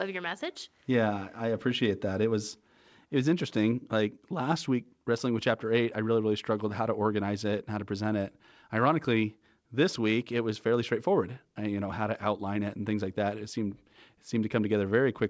of your message? Yeah, I appreciate that. It was it was interesting. Like last week, wrestling with chapter eight, I really, really struggled how to organize it and how to present it. Ironically, this week it was fairly straightforward. I, you know how to outline it and things like that. It seemed it seemed to come together very quickly